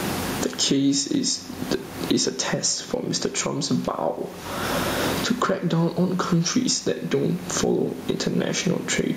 the case is the is A test for Mister Trump's vow to crack down on countries that don't follow International trade